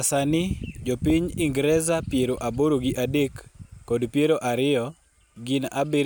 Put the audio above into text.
sani, jopinj Ingreza piero aboro gi adek kod piero ariyo gin abiriyo